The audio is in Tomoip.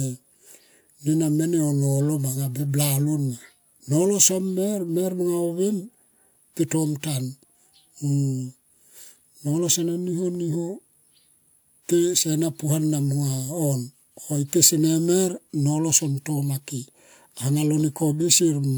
mi na mene molo blalon. Nolo sene mer, mer mong a ovem ketom tan. Nolo sonon ni ho niho ke se na puana on kesenemer nolo son toma ke anga lo ne koble sier